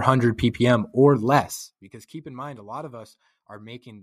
ppm or less, because keep in mind, a lot of us are making